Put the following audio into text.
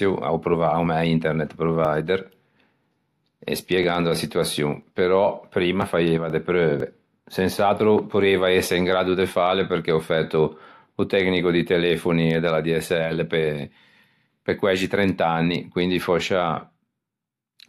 a-o provider a-o mæ internet provider e spiegando a situaçion. Però primma faieiva de preuve. Sens'atro porrieiva ëse in graddo de fâle perché ò fæto o tecnico di telefoni e de l'ADSL pe quæxi trent'anni quindi fòscia